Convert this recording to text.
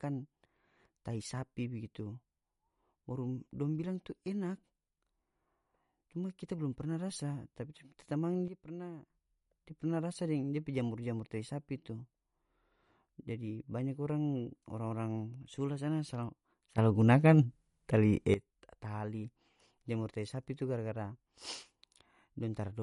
makan tai sapi begitu baru dong bilang tu enak cuma kita belum perna rasa tapi cuma ta tamang ini dia perna dia perna rasa deng dia pe jamur-jamur tai sapi tu jadi banyak orang oran-orang sula sana sala gunakan tali e tali jemur tai sapi itu gara-gara dong tara